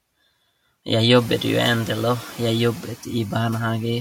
Jeg jobber jo en del òg, jeg jobbet i barnehage.